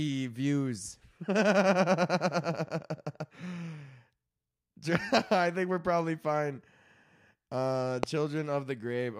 views. I think we're probably fine. Uh, Children of the Grave.